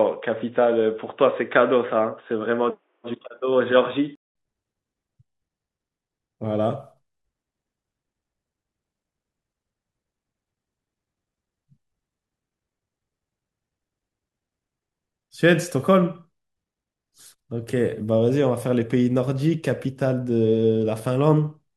capitale, pour toi, c'est cadeau ça. hein. C'est vraiment du cadeau. Géorgie, voilà. Suède, Stockholm? Ok, bah vas-y, on va faire les pays nordiques, capitale de la Finlande.